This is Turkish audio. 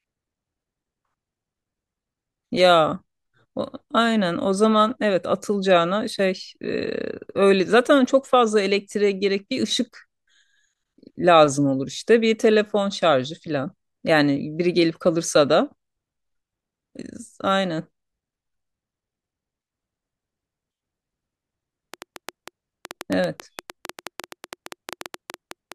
Ya o- aynen o zaman evet atılacağına şey e, öyle zaten çok fazla elektriğe gerek bir ışık lazım olur işte bir telefon şarjı filan. Yani biri gelip kalırsa da e, aynen evet